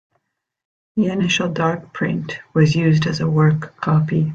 The initial dark print was used as a work copy